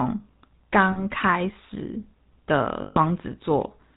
刚开始的双子座，